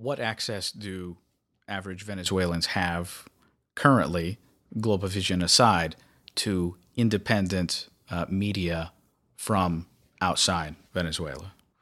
What access do average Venezuelans have currently, Globovision aside, to independent uh, media from outside Venezuela?